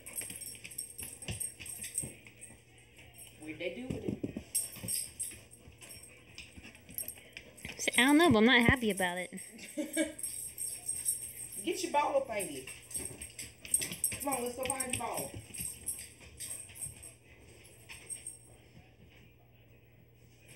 What did they do with it? I don't know, but I'm not happy about it. Get your ball up baby. Come on, let's go find your ball.